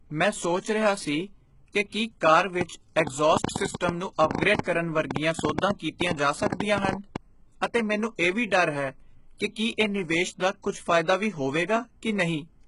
ਮੈਂ ਸੋਚ ਰਿਹਾ ਸੀ ਕਿ ਕੀ ਕਾਰ ਵਿੱਚ ਐਗਜ਼ੌਸਟ ਸਿਸਟਮ ਨੂੰ ਅਪਗ੍ਰੇਡ ਕਰਨ ਵਰਗੀਆਂ ਸੋਧਾਂ ਕੀਤੀਆਂ ਜਾ ਸਕਦੀਆਂ ਹਨ ਅਤੇ ਮੈਨੂੰ ਇਹ ਵੀ ਡਰ ਹੈ ਕਿ ਕੀ ਇਹ ਨਿਵੇਸ਼ ਦਾ ਕੁਝ ਫਾਇਦਾ ਵੀ ਹੋਵੇਗਾ ਕਿ ਨਹੀਂ।